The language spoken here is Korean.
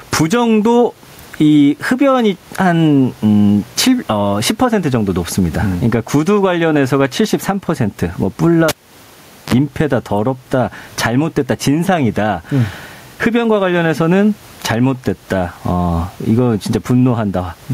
부정도 이 흡연이 한, 음, 7, 어, 10% 정도 높습니다. 음. 그러니까 구두 관련해서가 73%, 뭐, 뿔나다, 민폐다, 더럽다, 잘못됐다, 진상이다. 음. 흡연과 관련해서는 잘못됐다, 어, 이거 진짜 분노한다,